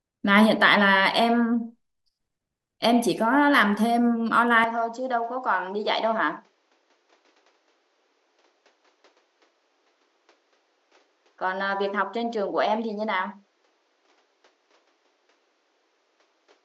mà hiện tại là em em chỉ có làm thêm online thôi chứ đâu có còn đi dạy đâu hả còn ờ, việc học trên trường của em thì như nào